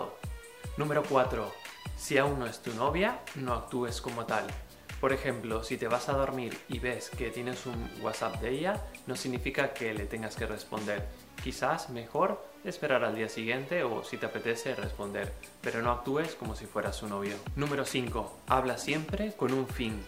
Número 4. Si aún no es tu novia, no actúes como tal. Por ejemplo, si te vas a dormir y ves que tienes un WhatsApp de ella, no significa que le tengas que responder. Quizás mejor esperar al día siguiente o si te apetece responder, pero no actúes como si fueras su novio. Número 5. Habla siempre con un fin.